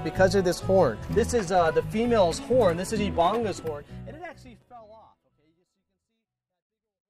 because of this horn. This is uh, the female's horn. This is Ibanga's horn, and it actually fell off, okay? so you can see that big old